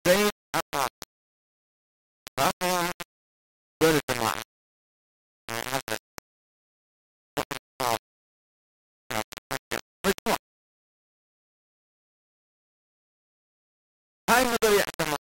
زيد الرافضة الرافضة هم هذول الجماعة آه هذا المؤمن الطاق وهشام الحكم ومجموعة يعني هاي النظرية عندما